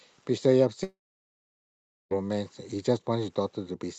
be say yap said romance he just wants his daughter to be